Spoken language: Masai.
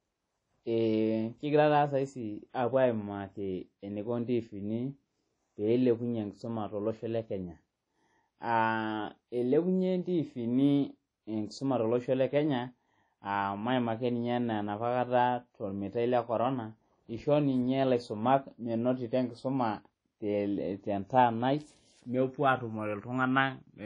Kigira taa saizi aapo aimaki eneiko intiviini peilepunye enkisuma te losho le [cs[kenya, eilepunye iontiviini enkisuma te losho le Kenya, aa maima ake ninye enaa napa kata tolmitae le korona, eishoo ninye laisomak menotito enkisuma te ntaanai nepuo aatumore ltungana